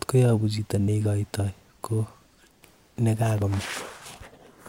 koyobu chito noigoitoi ko nekakomee